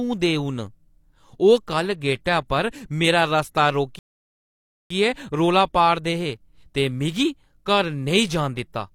धूं-देऊ न। ओह् कल्ल गेटै पर मेरा रस्ता रोकियै रौला पा 'रदे हे ते मिगी घर नेईं जान दित्ता